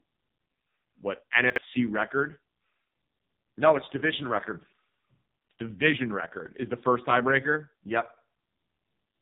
what NFC record? No, it's division record. It's division record is the first tiebreaker. Yep.